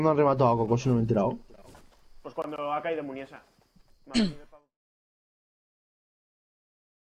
han rematado a Coco? Si no me he enterado. Pues cuando ha caído Muniesa. Me pavo por detrás. Yo, yo matado mataba un carburo.